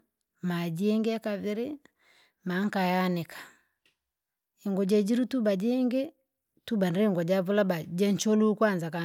maji yingi yakaviri, maa nkayaanika. Ingoo je jirutuba jingi, tuba ndrenguo javu labda jenchuru kwanza